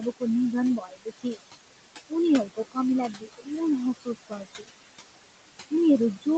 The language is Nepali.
निधन भएदेखि उनीहरूको कमीलाई धेरै महसुस गर्छु। उनीहरू जो